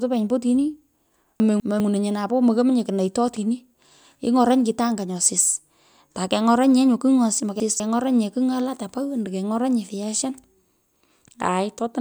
rotuba enyi ombo otini. mengwonoinye napo. moyomonye kunoito otini. iny’oranyi kito anya nyo sis. Takeng’oranyi yee kigh nyo sis. mekony’oranyi nye kigh nyo lata pagh ando keny’otanyi viasian. aai. ato